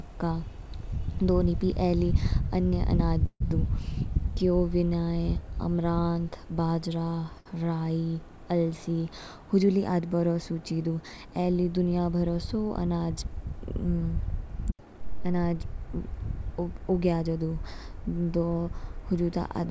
मक्का। दो निपी ए ली अन्य अनाज दू कोविनाय, अमरांत, बाजरा, राई, अलसी हुजु ली अदबोरो सूची दू। ए ली दुनिया भरो सो अनाज उग्याआज़ो दू दो हुजु ता